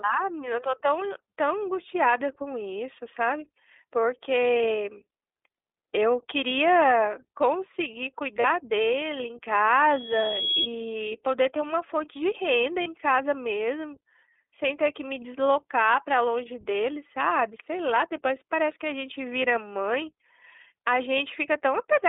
lá, menina, eu tô tão, tão angustiada com isso, sabe? Porque eu queria conseguir cuidar dele em casa e poder ter uma fonte de renda em casa mesmo, sem ter que me deslocar pra longe dele, sabe? Sei lá, depois parece que a gente vira mãe, a gente fica tão apegada